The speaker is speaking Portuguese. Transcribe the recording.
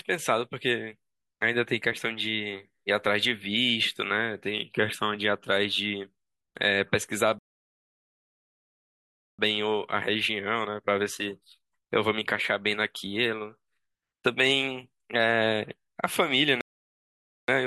pensado, porque ainda tem questão de ir atrás de visto, né? Tem questão de ir atrás de é, pesquisar bem o, a região, né? Pra ver se eu vou me encaixar bem naquilo. Também é, a família, né? E